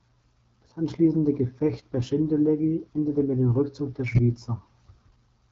Das anschliessende Gefecht bei Schindellegi endete mit dem Rückzug der Schwyzer.